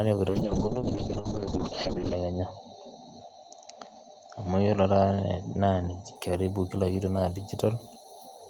epoito nkolong'i negira im'baa aibelekenya ore karibu kila kitu naa CS[digital]CS